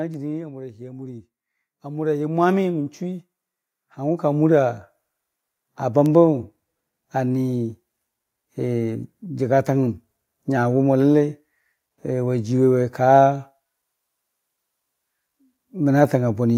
jənii amura hii a murii amura yə mwami yən chuwi hangʊ ka mura a bambə ani jəgatangngəm nyagʊ mo wai jiiwaiwe kaa ni mən atang a bʊni